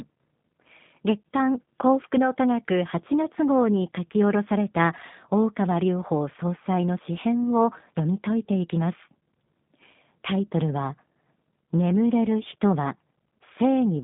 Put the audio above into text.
月刊幸福の科学8月号に書き下ろされた大川隆法総裁の詩編を読み解いていきますタイトルは眠れる人は正義